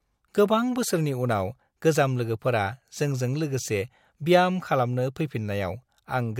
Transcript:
गोबां बोसोरनि उनाव गोजाम लोगोफोरा जोंजों लोगोसे ब्याम खालामनो फैफिन्नायाव आं